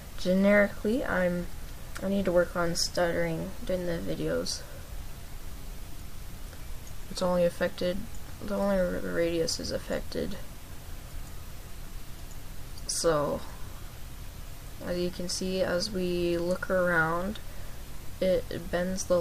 generically, I'm, I need to work on stuttering during the videos. It's only affected the only radius is affected. So, as you can see, as we look around, it bends the